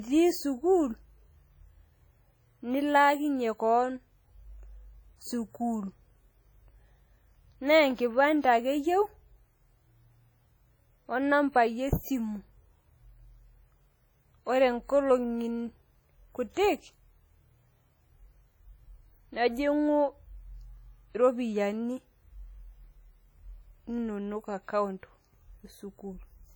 itii sukuul nilaakinye keon sukuul naa enkipande ake eyeu o nambai e simu. Ore nkolong'i kutik, nejing'u ropiani inonok account e sukuul.